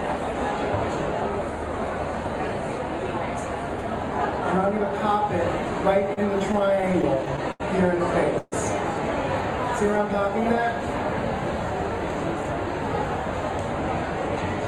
And I'm going to pop it right in the triangle here in the face. See where I'm popping that?